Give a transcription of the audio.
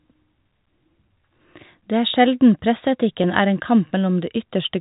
Det er sjelden presseetikken er en kamp mellom det ytterste